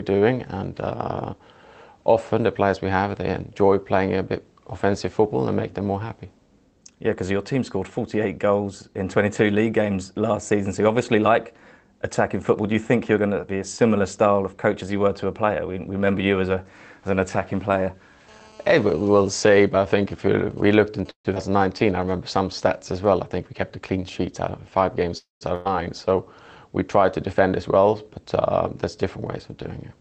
doing. And uh, often the players we have, they enjoy playing a bit offensive football and make them more happy. Yeah, because your team scored 48 goals in 22 league games last season. So obviously like attacking football. Do you think you're going to be a similar style of coach as you were to a player? We remember you as a as an attacking player. Eh, we will see, but I think if we looked in 2019, I remember some stats as well. I think we kept a clean sheet out of five games out of nine. So we tried to defend as well, but uh, there's different ways of doing